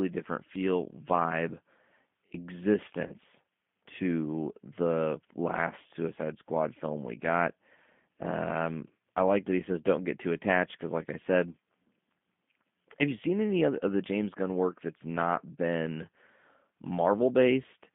different feel, vibe, existence to the last Suicide Squad film we got. Um, I like that he says don't get too attached because, like I said, have you seen any of the James Gunn work that's not been Marvel based,